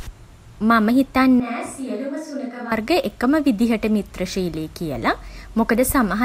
මම හිතන්නෑ සියලුම සුනඛ වර්ග එකම විදිහට මිත්‍රශීලී කියලා. මොකද සමහර